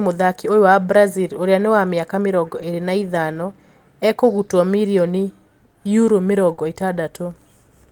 mũthaki ũyũ wa Brazil ũria ni wa miaka mĩrongo ĩrĩ na ithano ekugutwo mirioni Euro mĩrongo ĩtandatũ.